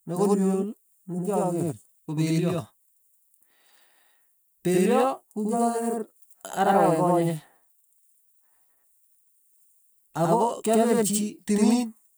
ne kolyol nekiakeer ko peliot, pelio ko kyakeer arawe konye, ako kyakerchi timin.